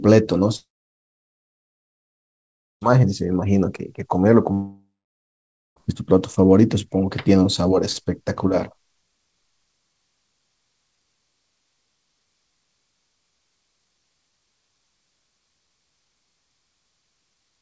completo, ¿no? Se imágenes. Me imagino que, que comerlo, como es tu plato favorito. Supongo que tiene un sabor espectacular.